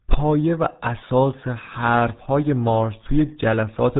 پایه و اساس حرف های توی جلسات